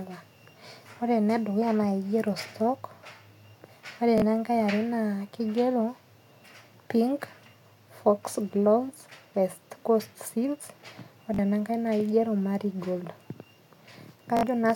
Ore enedukuya nakigero stock, ore enankae eare naa kigero pink foxgloves west coast seeds, ore enankae nakigero marigold. Kajo naa